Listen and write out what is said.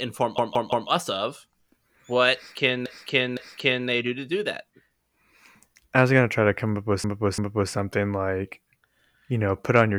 inform us of, what can they do to do that? I was gonna try to come up with something like, you know, put on your